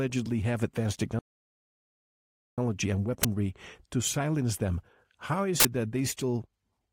allegedly have advanced technology and weaponry to silence them, how is it that they still